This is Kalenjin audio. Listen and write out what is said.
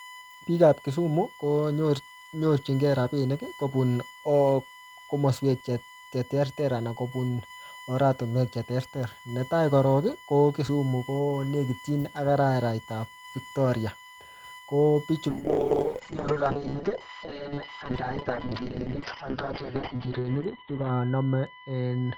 Biik ap Kisumu, ko nyorchi-nyorchinkei rabinik kobun um komaswek che ter ter, anan kobun oratunwek che ter ter. Ne tai korok, ko Kisumu ko nekitchin ak arairat ap Victoria. Ko pichu konyoru rabinik, en aldaet ap njirenik. Aldoi icheket njirenik, chekaname en